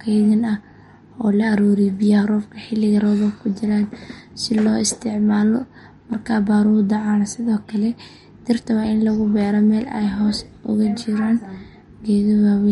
kaydin ah oo la ururiyo biyaha roobka xilliga roobabku jiraan si loo isticmaalo marka abaaruhu dhacaan sidoo kale dhirta waa in lagu beeraa meel ay hoos uga jiraan geedo waaweyn